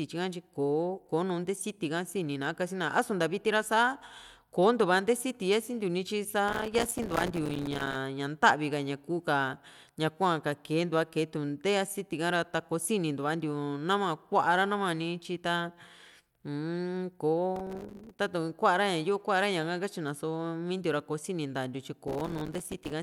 ka tyi kò´o ko nte siti ka sini na kasina a´su nta viti ra sa koontua nte siti siasintiu ni tyi sa yasintua ntiu ña ña ntavi ka ñaku ka ñakua ka kee keentua ke tu nte siti ka ra kosinintua ntiu nahua kuara nahua ni tyi ta uun ko ta´tun kuara katyina so mintiu ra kosintiu nta ntiu tyi ko´nu nte siti ka